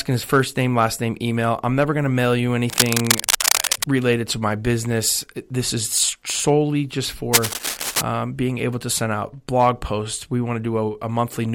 is first name, last name, email. I'm never going to mail you anything uh, related to my business. This is solely just for um, being able to send out blog posts. We want to do a, a monthly